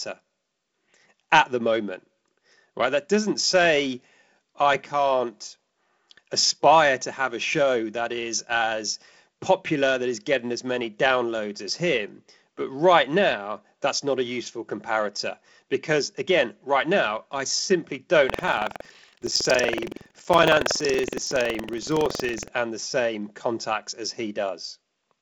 at the moment, right? That doesn't say I can't aspire to have a show that is as popular, that is getting as many downloads as him, but right now, that's not a useful comparator because, again, right now, I simply don't have the same finances, the same resources, and the same contacts as he does.